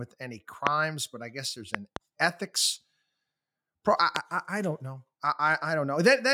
with any crimes, but I guess there's an ethics. Pro- I, I, I don't know. I, I, I don't know. Then